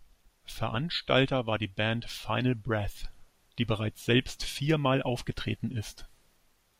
Veranstalter war die Band Final Breath, die bereits selbst viermal aufgetreten ist.